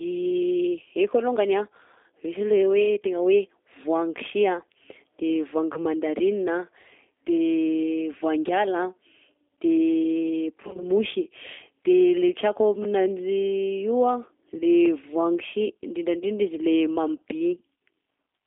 haiko alongany anh, misy lay hoe tegna hoe voangy sia de voangy mandarinina de voangy ala de polmosy. _x000D_ De le tiako aminanjy io anh lay voangy sia, indrindrandrindra izy le mamy bi iny.